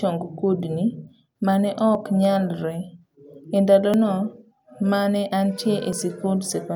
chong kudni mane ok nyalre endalona mane antiel e sikund